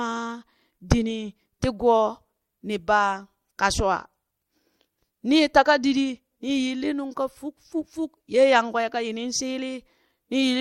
nywaa dinii ti goo ni baa ka shwaa. Nii taka didii, nii yilli nungka fuk fuk fuk ye yang kwee ka yi nin shiilii nii yilli